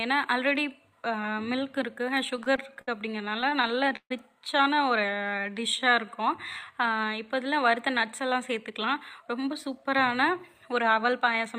ஏன்னா already milk இருக்குது sugar இருக்குது அப்படிங்கிறனால நல்ல ரிச்சான ஒரு டிஷ்ஷாக இருக்கும் இப்போ இதில் வறுத்த நட்ஸ் எல்லாம் சேர்த்துக்கலாம் ரொம்ப சூப்பரான ஒரு அவல் பாயாசம்